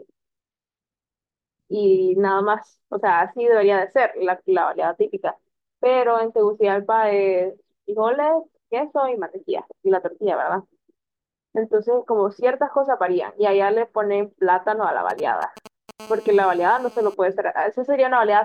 y nada más. O sea, así debería de ser la, la variedad típica. Pero en Tegucigalpa es frijoles, queso y mantequilla, y la tortilla, ¿verdad? Entonces, como ciertas cosas varían, y allá le ponen plátano a la baleada, porque la baleada no solo puede ser, esa sería una baleada